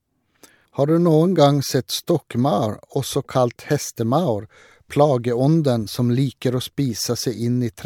Har du noen gang sett stokkmaur, også kalt hestemaur, plageånden som liker å spise seg inn i